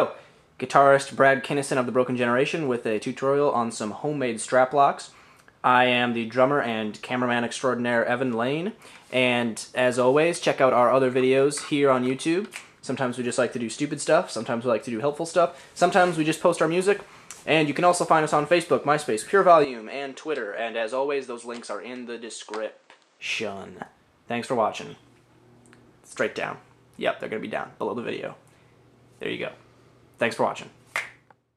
Guitarist Brad Kinnison of the Broken Generation with a tutorial on some homemade strap locks. I am the drummer and cameraman extraordinaire Evan Lane, and as always, check out our other videos here on YouTube. Sometimes we just like to do stupid stuff, sometimes we like to do helpful stuff, sometimes we just post our music. And you can also find us on Facebook, MySpace, PureVolume, and Twitter. And as always, those links are in the description. Thanks for watching. Straight down. Yep, they're going to be down below the video. There you go. Thanks for watching.